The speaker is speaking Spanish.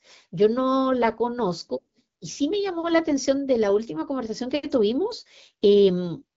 Yo no la conozco y sí me llamó la atención de la última conversación que tuvimos. em,